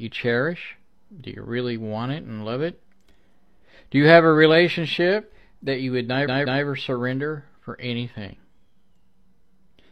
you cherish? Do you really want it and love it? Do you have a relationship that you would never surrender for anything?